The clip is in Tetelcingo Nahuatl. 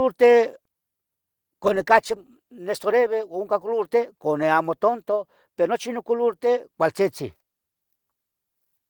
colurte cuale cache nestoreve o unca colurte con ne amo. tonto, pero noci inu colurte cualtzitzin